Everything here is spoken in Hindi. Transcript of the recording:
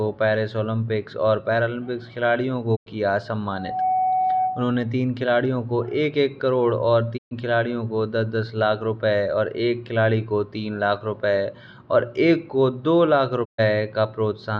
को पेरिस ओलंपिक्स और पैरालंपिक्स खिलाड़ियों को किया सम्मानित उन्होंने तीन खिलाड़ियों को एक एक करोड़ और तीन खिलाड़ियों को दस दस लाख रुपए और एक खिलाड़ी को तीन लाख रुपए और एक को दो लाख रुपए का प्रोत्साहन